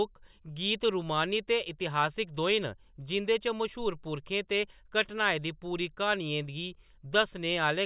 गीत रूमानी ते इतिहासिक दोऐ न, जिं'दे च मश्हूर पुरखें ते घटनाएं दी पूरी क्हानियें गी दस्सने आह्‌‌‌ले